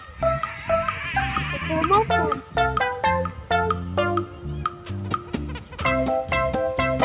Cô mốc